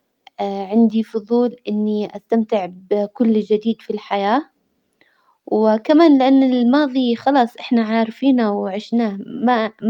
عندي فظول إني أستمتع بكل جديد في الحياة، وكمان لإن الماضي خلاص إحنا عارفينه وعشناه ما-